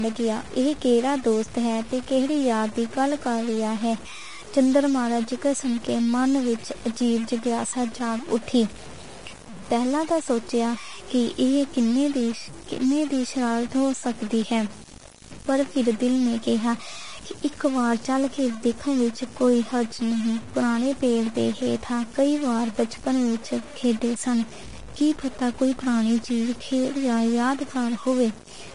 گیا، ایہ کیڑا دوست ہے تے کیڑیاں یاداں لیا ہے؟ چن منڈلا جیکل سن کے من وچ عجیب جاگیا سا جاگا اٹھی۔ پہلا تاں سوچیا کہ ایہ کنّے دی شرارت ہو سکدی ہے۔ پر پھر دل نے کہا کہ اک وار چل کے دیکھن وچ کوئی حرج نہیں، پرانے پیڑ دے۔ ہتھاں کئی وار بچپن وچ کھیل دے سن، کی پتا کوئی پرانی چیز کھیل یا یادگار ہووے۔